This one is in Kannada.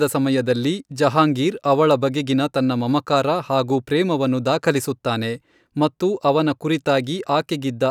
ಸಮಯದಲ್ಲಿ, ಜಹಾಂಗೀರ್ ಅವಳ ಬಗೆಗಿನ ತನ್ನ ಮಮಕಾರ ಹಾಗೂ ಪ್ರೇಮವನ್ನು ದಾಖಲಿಸುತ್ತಾನೆ ಮತ್ತು ಅವನ ಕುರಿತಾಗಿ ಆಕೆಗಿದ್ದ